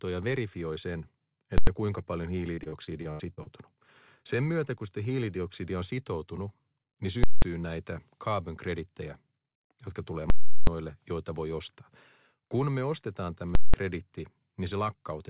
ja verifioi sen, että kuinka paljon hiilidioksidia on sitoutunut. Sen myötä, kun sitten hiilidioksidia on sitoutunut, niin syntyy näitä carbon kredittejä, jotka tulee markkinoille, joita voi ostaa. Kun me ostetaan tämmöinen kreditti, niin se lakkautetaan,